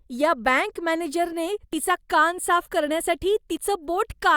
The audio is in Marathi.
या बँक मॅनेजरने तिचा कान साफ करण्यासाठी तिचं बोट